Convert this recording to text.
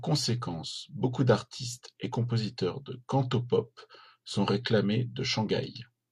conséquence, beaucoup d'artistes et compositeurs de cantopop sont réclamés de Shanghai.